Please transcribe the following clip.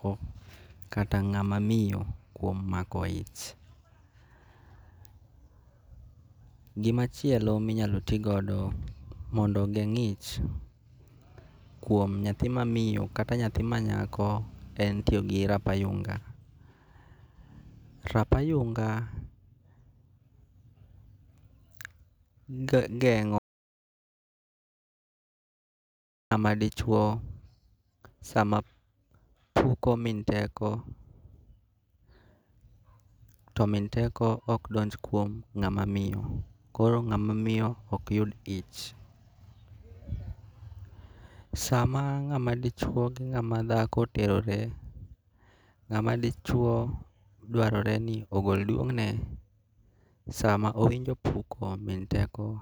kata nga'ma miyo kuom mako ich. Gimachielo minyalo ti godo mondo ogeng' ich kuom nyathi ma miyo kata nyathi manyako en tiyo gi rabayunga', rabayunga' gengo' nga'madichuo sama puko min teko to min teko ok donj kuom nga'ma miyo koro nga'ma miyo ok yud ich, sama nga'ma dichuo gi nga'ma thako terore, nga'ma dichuo dwarore ni ogol duwongne sama owinjo opuko min teko